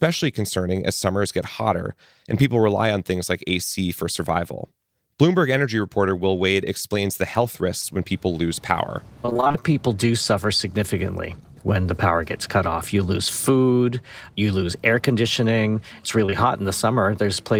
especially concerning as summers get hotter and people rely on things like AC for survival. Bloomberg energy reporter Will Wade explains the health risks when people lose power. A lot of people do suffer significantly when the power gets cut off. You lose food, you lose air conditioning. It's really hot in the summer. There's